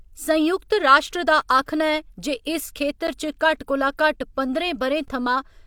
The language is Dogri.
संयुक्त राश्ट्र दा आखना ऐ जे इस खेतर च घट्ट कोला घट्ट पंदरें ब'रें थमां